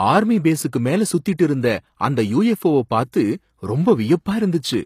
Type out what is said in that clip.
Army பேஸுக்கு மேல சுத்திட்டு இருந்த அந்த யூஎஃப்ஓவ பாத்து ரொம்ப வியப்பா இருந்துச்சு.